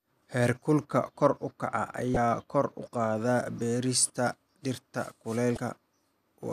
Heerkulka kor u kaca ayaa kor u qaada beerista dhirta kulaylka u